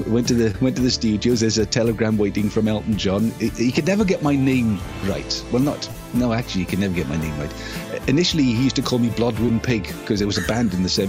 went to the went to the studios. There's a telegram waiting from Elton John. He could never get my name right. Well, not no, actually, he could never get my name right. Initially, he used to call me Blodwyn Pig because there was a band in the